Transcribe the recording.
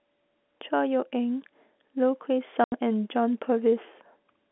Chor Yeok Eng Low Kway Song and John Purvis